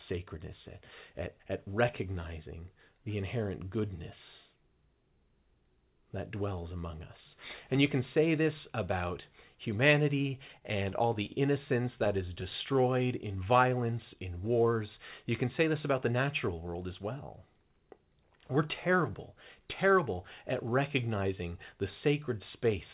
sacredness, at, at, at recognizing the inherent goodness that dwells among us. And you can say this about humanity and all the innocence that is destroyed in violence, in wars. You can say this about the natural world as well. We're terrible, terrible at recognizing the sacred space,